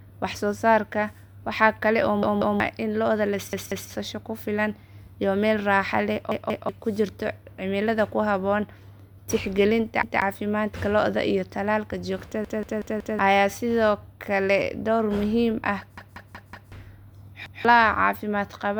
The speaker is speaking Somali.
meel lodha kufilan